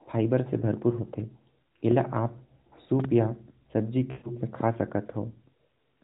फाइबर से भरपूर होते ऐला आप सूप या सब्जी रूप में खा सकत। हौ